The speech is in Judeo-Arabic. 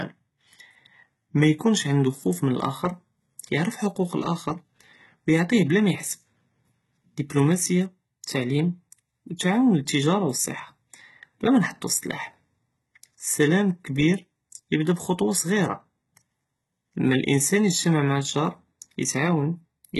מא יכונש ענדו כופ מן האחר, יערף חוקים דיאל האחר, ו יעטיה בלא מא יתחסב, דיפלומאסיה, תעלים, ו תעאונ אלתיג'ארה ו אססחה, בלא מא נהטו אססלאח, סלאם כביר יבדא בכותבה ס'עירה, מן אלאנסן יג'תמע מע אלגאר, יתעאונ,